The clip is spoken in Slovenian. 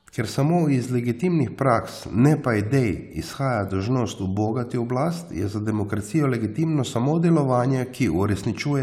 Ker samo iz legitimnih praks, ne pa idej, izhaja dolžnost ubogati oblast, je za demokracijo legitimno samo delovanje, ki uresničuje